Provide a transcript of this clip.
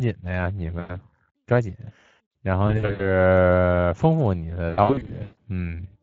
紧的呀，你们抓紧。然后就是丰富你的岛屿，嗯，